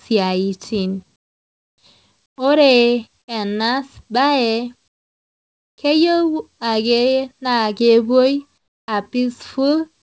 siaitin ore ena bae naa keyieu ake nepuoi aa peaceful